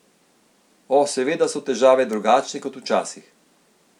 O, seveda so težave drugačne kot včasih.